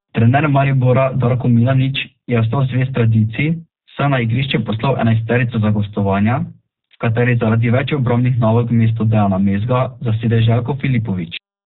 Trener Maribora Darko Milanič je ostal zvest tradiciji, saj je na igrišče poslal enajsterico za gostovanja, v kateri zaradi več obrambnih nalog mesto Dejana Mezga zasede Željko Filipović.